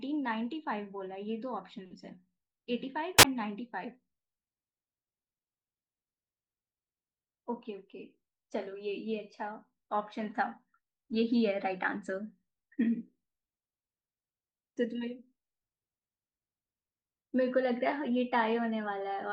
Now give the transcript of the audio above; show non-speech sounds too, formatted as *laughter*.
1995 बोला है ये दो ऑप्शन है 85 एंड 95 ओके ओके चलो ये ये अच्छा ऑप्शन था यही है राइट आंसर *laughs* तो तुम्हें मेरे को लग रहा है ये टाई होने वाला है